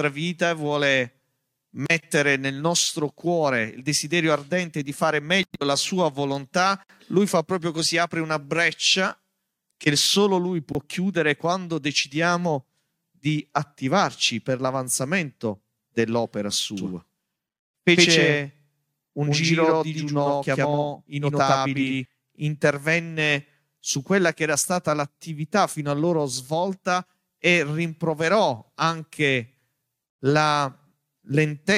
vita, e vuole mettere nel nostro cuore il desiderio ardente di fare meglio la sua volontà, lui fa proprio così, apre una breccia che solo lui può chiudere quando decidiamo di attivarci per l'avanzamento dell'opera sua. Fece un giro, digiunò, chiamò i notabili, intervenne su quella che era stata l'attività fino a loro svolta e rimproverò anche la